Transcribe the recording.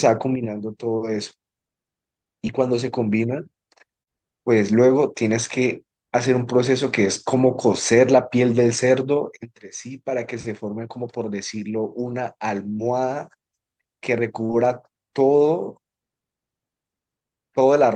se va combinando todo eso. Y cuando se combina, pues luego tienes que hacer un proceso que es como cocer la piel del cerdo entre sí para que se forme como por decirlo una almohada que recubra todo todo el